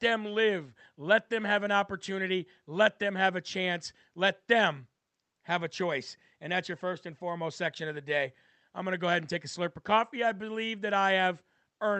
them live. Let them have an opportunity. Let them have a chance. Let them have a choice. And that's your first and foremost section of the day. I'm going to go ahead and take a slurp of coffee. I believe that I have earned